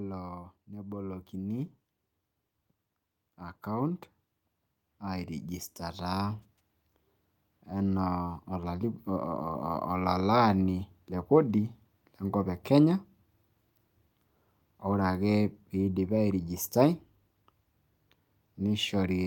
nelo nebolikini account ai register taa enaa olalaani le kodi le nkop e Kenya. Ore ake pee idipi ai register nishori